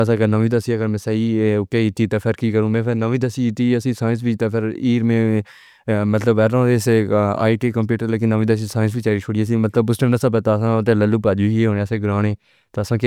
جیسے اگر میں سہی کہ دتی تو پھر کیا کراں؟ میں پھر نویں دسویں دتی، اسی سائنس وی تو پھر اِیر وچ مطلب بیٹھونڈے۔ ایسے آئی ٹی، کمپیوٹر لیکن نویں دسویں سائنس وی چھوڑی اسی۔ مطلب اُس وقت تے آسان تے للو بھجوریا ہونے توں گھرانے توں ایساں کو